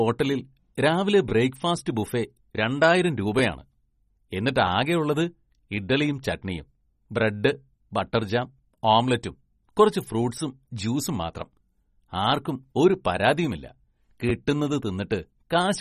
ഹോട്ടലില്‍ രാവിലെ breakfast buffet രണ്ടായിരം രൂപയാണ്, എന്നിട്ട് ആകെ ഉള്ളത് ഇഡ്‌ഡലിയും ചട്ണിയും, ബ്രഡ്, ബട്ടര്‍ ജാം, ഓംലറ്റും കുറച്ച് ഫ്രൂട്‌സും ജ്യൂസും മാത്രം, ആര്‍ക്കും ഒരു പരാതിയുമില്ല. കിട്ടുന്നത് തിന്നിട്ട് കാശും